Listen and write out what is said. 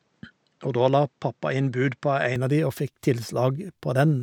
Og da la pappa inn bud på en av de og fikk tilslag på den.